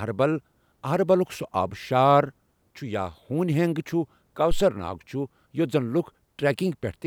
أہربل، أہربَلُک سُہ آبشار چھُ یا ہوٗنۍ ہٮ۪نٛگ چھُ کوثر ناگ چھُ یوٚت زن لوٗکھ ٹریکِنٛگ پٮ۪ٹھ تہِ